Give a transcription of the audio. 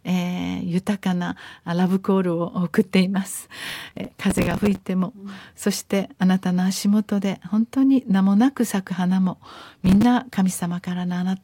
えー、豊かなラブコールを送っています、えー、風が吹いても、そしてあなたの足元で本当に名もなく咲く花もみんな神様からのあな